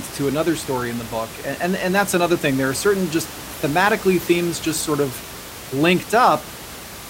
to another story in the book, and, and and that's another thing. There are certain just thematically themes just sort of linked up